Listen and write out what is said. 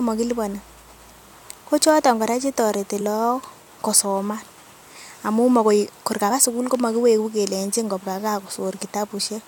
chemokiliponi ko choton Koraa chetoreti lok kosoman amun makoi major kaba sukul komokiwegu kelenji kobwa gaa kosor kitabushek,